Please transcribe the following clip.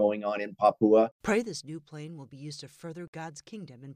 going on in Papua. Pray this new plane will be used to further God's kingdom in